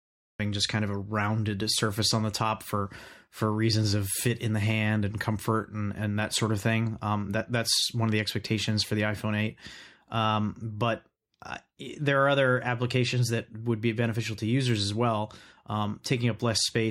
them having just kind of a rounded surface on the top for for reasons of fit in the hand and comfort and, and that sort of thing. Um, that that's one of the expectations for the iPhone 8. Um, but uh, there are other applications that would be beneficial to users as well. Um, taking up less space